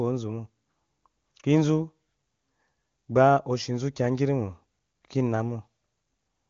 ebimbozumo kizu gba oshizu kiya gyinwo kinamo